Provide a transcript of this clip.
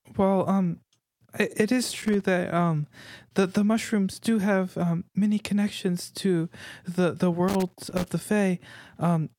Well, um, it, it is true that um, the the mushrooms do have um, many connections to the the worlds of the Fae. Um,